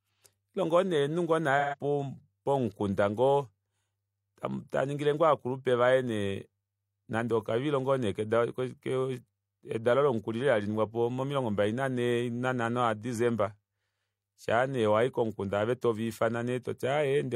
ile ngoo nee omunhu ngoo nee aya pomukunda taningile ngoo ovakulupe nande okavilo kedalo lomukulili eli aliningwa momilongo mbali naa tanho a december shaa nee wayi komukunda ove tovaifana nee toti aaye onde